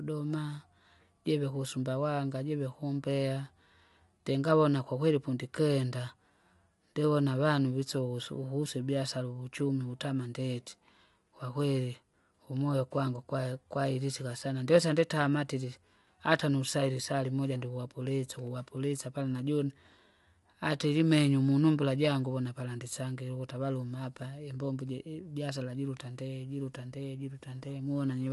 kudodoma, jive kusumbawanga, jive kumbeya. Ndingavona kwakweli pundikenda, ndivona avanu vise wusu ukuhusu ibiasara uvuchumi vutama ndeti. Kwakweli, umoyo kwangu kwai- kwairisika sana ndesa nditamatilile, ata nusaili saa limoja ndiwapulisa uwapulisa pala najone, ata ilimenyu umunumbula jangu vona pala ndisanngile ukuti avaluma apa imbombo iji- ibiasara jiruta ndee jiruta ndee jiruta ndee mona nyiwa